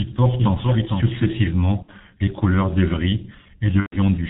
Il porte ensuite successivement les couleurs d'Évry et de